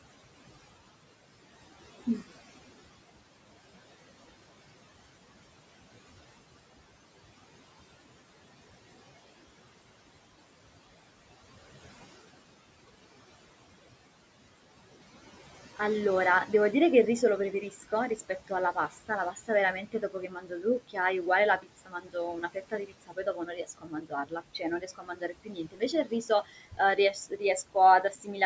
Allora, devo dire che il riso lo preferisco rispetto alla pasta. La pasta veramente dopo che mangio due cucchiai, uguale la pizza, mangio una fetta di pizza, poi dopo non riesco a mangiarla, cioè non riesco a mangiare più niente. Invece il riso eh, ries- riesco ad assimilarlo